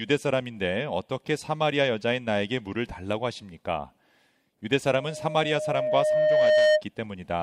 유대 사람인데 어떻게 사마리아 여자인 나에게 물을 달라고 하십니까? 유대 사람은 사마리아 사람과 상종하지 않기 때문이다.